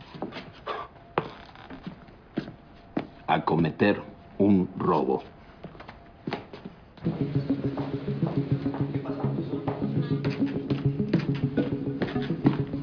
a cometer un robo.